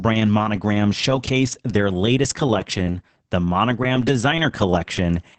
brand Monogram showcased their latest collection, the Monogram Designer Collection,